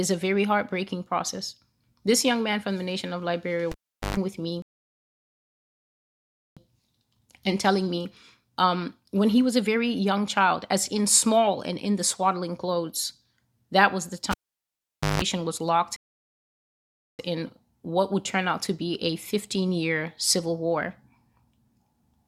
is a very heartbreaking process. This young man from the nation of Liberia with me and telling me um, when he was a very young child, as in small and in the swaddling clothes. That was the time nation was locked in what would turn out to be a 15 year civil war.